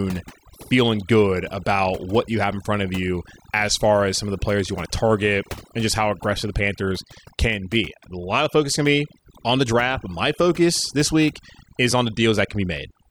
feeling good about what you have in front of you as far as some of the players you want to target and just how aggressive the Panthers can be. A lot of focus can be on the draft, but my focus this week is on the deals that can be made.